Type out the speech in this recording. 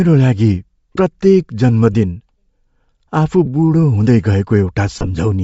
मेरा लागि प्रत्येक जन्मदिन आफू बुढो हुँदै गएको एउटा सम्झउनी